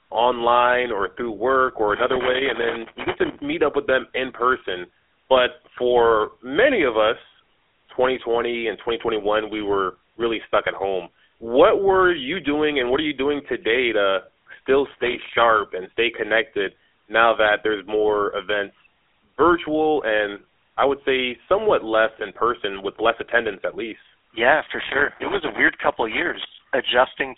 online or through work or another way, and then you get to meet up with them in person. But for many of us, 2020 and 2021, we were really stuck at home. What were you doing and what are you doing today to still stay sharp and stay connected now that there's more events virtual and I would say somewhat less in person with less attendance at least. Yeah, for sure. It was a weird couple years. Adjusting